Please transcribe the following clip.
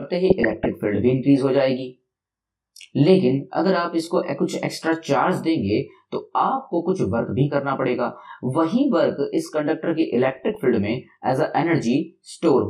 करते ही electric field भी इंक्रीज हो जाएगी लेकिन अगर आप इसको कुछ एक्स्ट्रा चार्ज देंगे तो आपको कुछ वर्क भी करना पड़ेगा वही वर्क इस कंडक्टर के इलेक्ट्रिक फील्ड में एज अ एनर्जी स्टोर